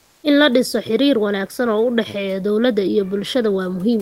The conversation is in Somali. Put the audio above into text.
In la dhiso xiriir wanaagsan oo u dhexeeya dowladda iyo bulshada waa muhiim.